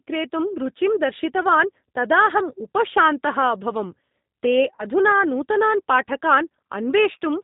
क्रेतुं रुचिं दर्शितवान् तदाहम् उपशान्तः अभवम्। ते अधुना नूतनान् पाठकान् अन्वेष्टुम्